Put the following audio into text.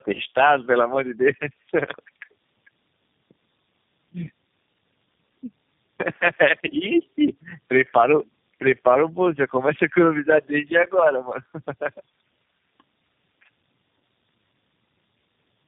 atestado, pelo amor de Deus. Ixi, prepara o, prepara o bolso, já começa a economizar desde agora, mano.